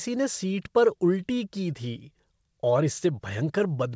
किसी ने सीट पर उल्टी की थी और इससे भयंकर